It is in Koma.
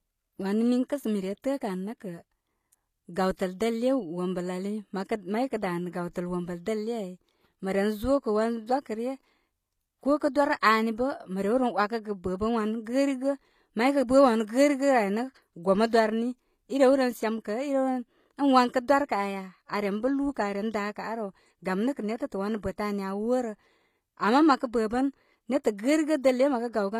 wanu niŋkə sə mi re təə' ani nə' kə' gawtəl dəl iyə wombəl ali, mə kə may kə daa nə' gaw təl wombəl dəl iyə ai, mə zokə wan zwakə ryə ko kə dwarə aani bə mə rew ren wakə gə bəbəmn wan gərigə may kə' bə wan gərigə ai nə gomə dwarini, i rew ren sem kə i rew ren, ən wan kə' dwarkə aa aya, aren bə' lūūkə aren daa kə araw gam nə kə' netə wan bə'tə' arii a worə ama məkə bəbən netə gərigə dəl iyə mə kə gawgan